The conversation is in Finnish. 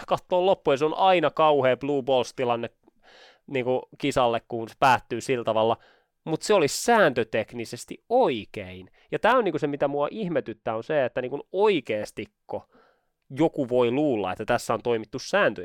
katsoa loppuun, se on aina kauhea Blue Balls-tilanne niin kuin kisalle, kun se päättyy sillä tavalla, mutta se oli sääntöteknisesti oikein. Ja tämä on niin kuin se, mitä mua ihmetyttää, on se, että niin kuin oikeastikko joku voi luulla, että tässä on toimittu sääntöjen